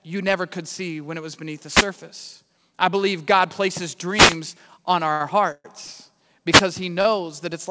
you never could see when it was beneath the surface. I believe God places dreams on our hearts because He knows that it's